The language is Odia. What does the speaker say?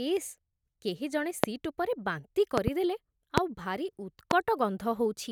ଇସ୍, କେହିଜଣେ ସିଟ୍ ଉପରେ ବାନ୍ତି କରିଦେଲେ ଆଉ ଭାରି ଉତ୍କଟ ଗନ୍ଧ ହଉଛି